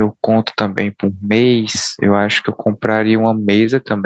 mil conto também por mês, eu acho que eu compraria uma mesa também,